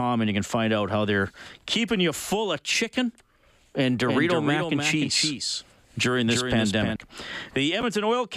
and you can find out how they're keeping you full of chicken and Dorito mac and cheese during this pandemic. The Edmonton Oil